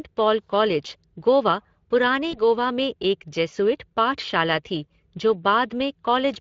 Paul College, Goa, पुराने गोवा में एक जेसुइट पाठशाला थी जो बाद में कॉलेज